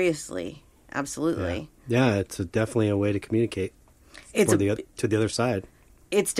seriously. Absolutely. Yeah. Yeah, it's a, definitely a way to communicate. It's a, the, to the other side. It's